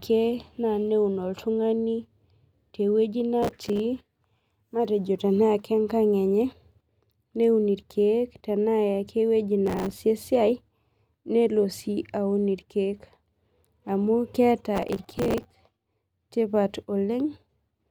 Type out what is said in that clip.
naa neun oltungani teweji netii matejo tenaa kenga enye neun irkieek ashu enasie esiai nelo ake aun irkieek amu keeta irkieek tipat oleng